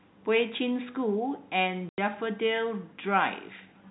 Poi Ching School and Daffodil Drive